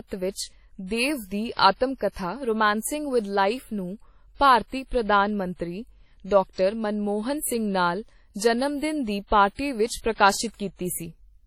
ਵਿੱਚ, ਦੇਵ ਦੀ ਆਤਮਕਥਾ 'ਰੋਮਾਂਸਿੰਗ ਵਿਦ ਲਾਈਫ' ਨੂੰ ਭਾਰਤੀ ਪ੍ਰਧਾਨ ਮੰਤਰੀ ਡਾ. ਮਨਮੋਹਨ ਸਿੰਘ ਨਾਲ ਜਨਮ ਦਿਨ ਦੀ ਪਾਰਟੀ ਵਿਚ ਪ੍ਰਕਾਸ਼ਿਤ ਕੀਤੀ ਸੀ।